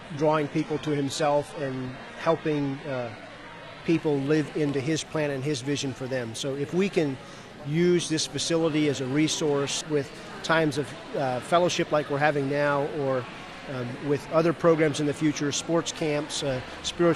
drawing people to Himself and helping uh, people live into His plan and His vision for them. So if we can use this facility as a resource with times of uh, fellowship like we're having now or um, with other programs in the future, sports camps, uh, spiritual